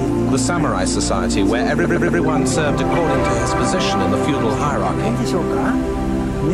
samurai society, where everyone served according to his position in the feudal hierarchy.